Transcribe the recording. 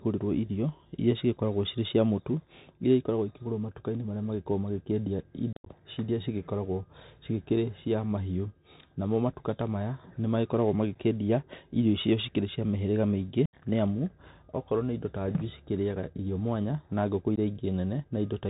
igĩkĩgũrĩrwo irio, iria cigĩkoragwo cirĩ ciamũtu, iria igĩkoragwo igĩkĩgũrwo matuka-inĩ marĩa magĩkoragwo magĩkĩendia indo iria cigĩkoragwo cikĩrĩ cia mahiũ. Namo matuka ta maya, nĩmagĩkoragwo magĩkĩendia irio iria cikĩrĩ cia mĩhĩrĩga mĩingĩ, nĩamu, akorwo nĩ indo ta njui cikĩrĩaga irio mwanya na ngũkũ iria ingĩ nene, na indo ta